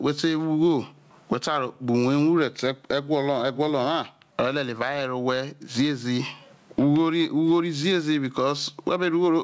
re wo ugho whe sai ro kpoho uwor ewuhre te egwolo egwolo ra o re leke eva were whe ziezi ughori ugho ro ziezi bacause whe be rro ugho